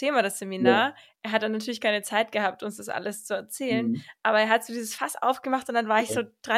Thema, das Seminar. Ja. Er hat dann natürlich keine Zeit gehabt, uns das alles zu erzählen. Mhm. Aber er hat so dieses Fass aufgemacht und dann war ich so